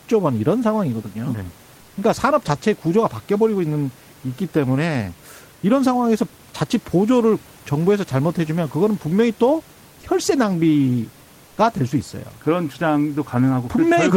원 이런 상황이거든요. 네. 그러니까 산업 자체 구조가 바뀌어 버리고 있는 있기 때문에 이런 상황에서 자칫 보조를 정부에서 잘못해 주면 그거는 분명히 또 혈세 낭비 가될수 있어요. 그런 주장도 가능하고 그 분명히